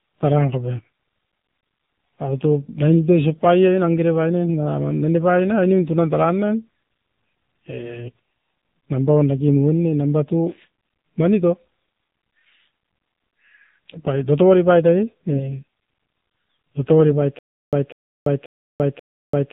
taran kopen. Magutop dainito isop pai'en angere bainen mara uan nene paina ainim tunan taran nen, e namba wan daki mun ne, namba tu, manit o apai totouari paita i, e totouari pait. kuro,